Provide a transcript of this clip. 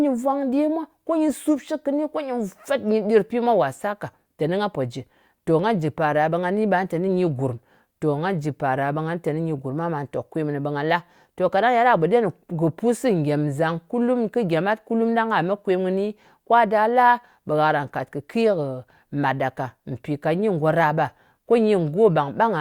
nyɨ vwang ɗe mwa, ko nyɨ sup shɨk kɨni, ko nyɨ fet, nyɨ ɗir pi mwa wàsa ka. Teni nga pò jɨ. To nga jɨ pa ɗa ɓe nga ni teni nyi gurm, ɓang ɓa tòk kwem kɨnɨ. Ɓang ɓà la. Kaɗang ya ɗa pò ɗen kɨ pusɨ ngèmzang, kulum, kɨ gyeman kulum ɗang gha met kwemɨ, kwa da la, ɓe gha karan kàt kɨ ke kɨ màt ɗa ka. Ka nyi ngò ràp ɓe, ko nyɨ go ɓàng-bang